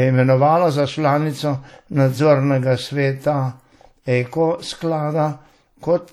imenovala za članico nadzornega sveta Eko sklada kot